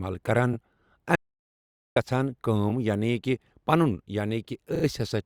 کَران گژھان کٲم یعنی کہِ پَنُن یعنی کہِ أسۍ ہَسا